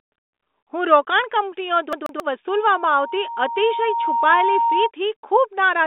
હું રોકાણ કંપનીઓ વસૂલવામાં આવતી અતિશય છુપાયેલી ફીથી ખૂબ નારાજ